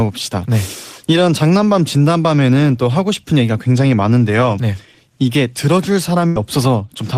나눠봅시다. 네. 이런 장난밤 진담밤에는 또 하고 싶은 얘기가 굉장히 많은데요. 네. 이게 들어줄 사람이 없어서 좀